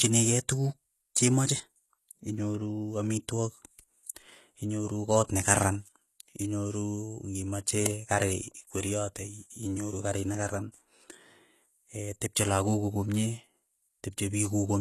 inyorchinikei tukuk che machei, inyoruu amitwogik, inyoru koot nekaraan, inyoru ng'imache kari ikweriate inyoru karit nekaraan, tepche lakok kuk komie, tepche piik kuk